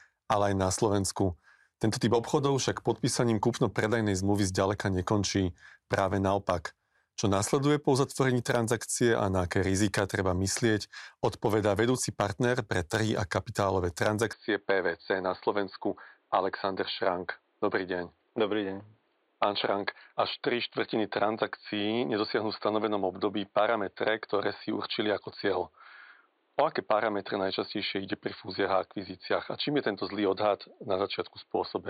ale aj na Slovensku. Tento typ obchodov však podpísaním kúpno-predajnej zmluvy zďaleka nekončí, práve naopak. Čo následuje po uzatvorení transakcie a na aké rizika treba myslieť, odpovedá vedúci partner pre trhy a kapitálové transakcie PVC na Slovensku Alexander Šrank. Dobrý deň. Dobrý deň. Pán Šrank, až tri štvrtiny transakcií nedosiahnu v stanovenom období parametre, ktoré si určili ako cieľ. O aké parametre najčastejšie ide pri fúziách a akvizíciách a čím je tento zlý odhad na začiatku spôsobený?